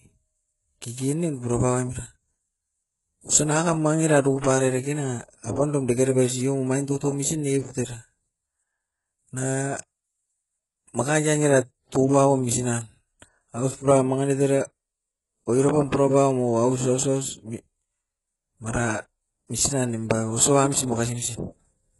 kikinem purapau amera. Osan ankam mangira dupare era gena apandum dekere pesio omain toutou misin evit era. Na makakia ngerat tupaua misin nan, aus pura mangi nip era oiram mam purapauo aus, aus, aus mara misira nimpa osoa misim, makasi misim.